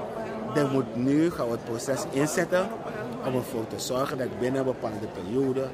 dan moet nu gaan we het proces inzetten om ervoor te zorgen dat binnen een bepaalde periode